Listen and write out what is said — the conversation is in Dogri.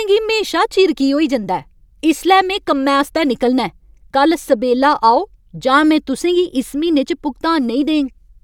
गी म्हेशा चिर की होई जंदा ऐ? इसलै में कम्मै आस्तै निकलना ऐ! कल्ल सबेल्ला आओ जां में तुसें गी इस म्हीने च भुगतान नेईं देङ।